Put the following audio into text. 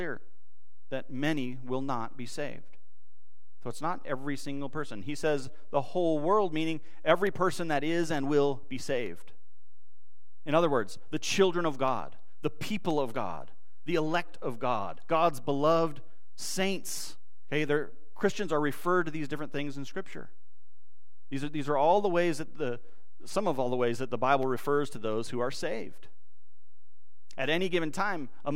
clear that many will not be saved. So it's not every single person. He says the whole world, meaning every person that is and will be saved. In other words, the children of God, the people of God, the elect of God, God's beloved saints. Okay, they Christians are referred to these different things in Scripture. These are, these are all the ways that the, some of all the ways that the Bible refers to those who are saved. At any given time,